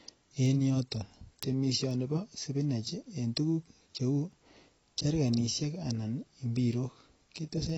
en yoton, temisioni bo spinach en tukuk cheu cherkanisiek anan mpirok, kitesentai